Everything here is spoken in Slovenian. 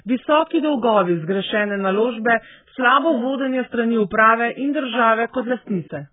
Visoki dolgovi, zgrešene naložbe, slabo vodenje s strani uprave in države kot lastnice.